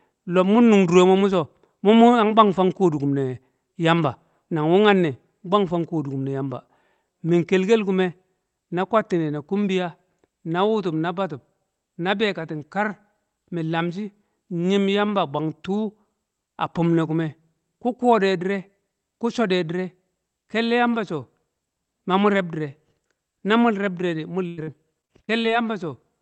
lob, muin nung dure mo mu so mu- mu yang bwang fang kodukun ne yamba nang wu nyanne bwang fang kodukum ne yamba. Min kel kel kume na kwattine na kumbiya na wutub na batub na be- kating kar min lam shi nyim yamba bwang tuu a fum ne kume, ku kuwo de dire, ku code dire, kel le yamba so, mamu reb dire, na mun reb dire di mun lering, kelle yamba so,